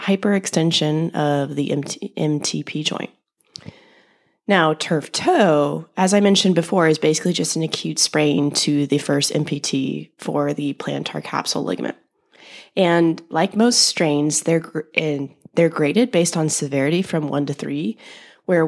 hyperextension of the MT- MTP joint. Now, turf toe, as I mentioned before, is basically just an acute sprain to the first MPT for the plantar capsule ligament. And like most strains, they're gr- they're graded based on severity from 1 to 3, where